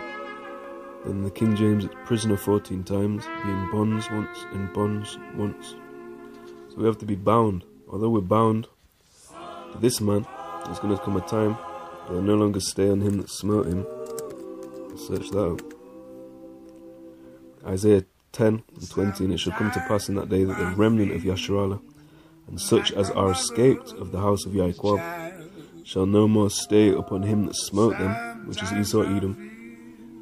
in the King James, it's prisoner 14 times, be in bonds once, in bonds once. So we have to be bound. Although we're bound to this man, there's going to come a time where no longer stay on him that smote him. Search that out. Isaiah 10 and 20, and it shall come to pass in that day that the remnant of Yasharala, and such as are escaped of the house of Yaquab, shall no more stay upon him that smote them, which is Esau Edom